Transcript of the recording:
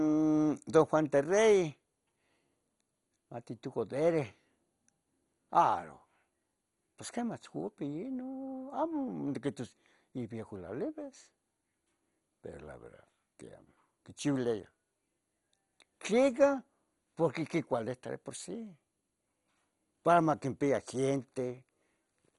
don Juan Terrey mati tujudereh aro, pos quemach upa inon amo tiquehtos yi viejo tlalivis, pero la verda quiemah quicheuileah, ¿tleca? porque quicualitah de por sì, para maquimpia gente